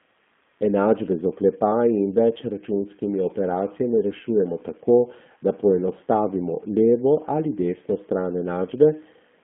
Enačbe z oklepaji in več računskimi operacijami rešujemo tako, da poenostavimo levo ali desno stran enačbe